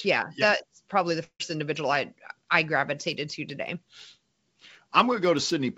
yeah, yeah. that's probably the first individual I, I gravitated to today. I'm going to go to Sydney